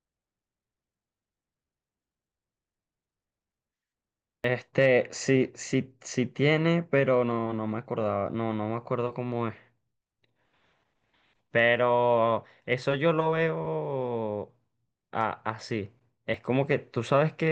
Este, sí, sí, sí tiene, pero no, no me acordaba, no, no me acuerdo cómo es. Pero eso yo lo veo a- así. Es como que tú sabes que